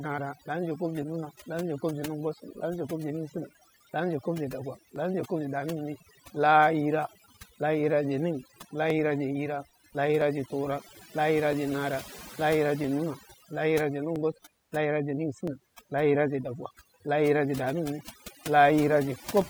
nara, laaningje koobje nungus, laaningje koobje neng sina laaningje koobje dagwa, laaningje koobje ningsina, laaningje koobje damungne, laajjra, laa irije ning, laa jrrije jrra, laajirije tura, laairje nara, laa jrraje nuna, laajrraje nugwa laa jrraje ning sina, laaijraje dagwa laa jrraje daa mingni, laa ijraje koob.